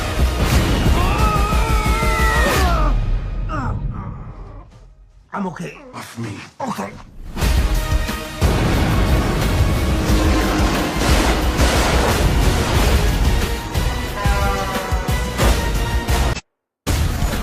I'm okay. off me. Okay.